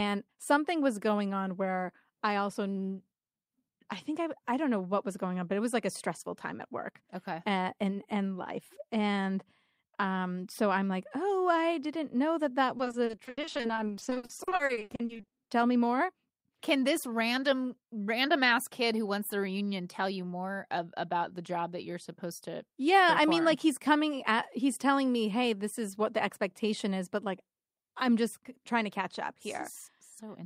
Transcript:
And something was going on where I also I think I I don't know what was going on, but it was like a stressful time at work. Okay. and and life. And um so I'm like, "Oh, I didn't know that that was a tradition. I'm so sorry. Can you tell me more?" Can this random random ass kid who wants the reunion tell you more of, about the job that you're supposed to Yeah, perform? I mean like he's coming at he's telling me, "Hey, this is what the expectation is," but like I'm just c- trying to catch up here. S- so